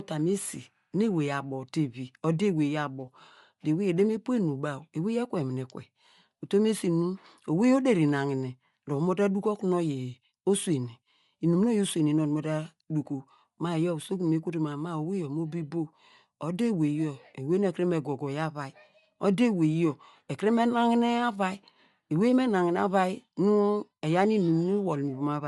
ta mu esi nu ewey abo te vi, ode ewey yor abo dor ewey eda me pu enu baw ewey ekwe mu nu ekwe utom esi nu owei yor oderi nagne dor mo ta duko okunu oyi osuene, inum nu oyi osuene nu mo ta duko ma iyor usokun me kotu mam mu owei yor mo bibo, ode owei yor ewey nu ekuru me gorgor ya avai ode ewey yor ekuru me nagneya avai, ewey me nagne avai nu eyaw nu inum nu iwol mu avai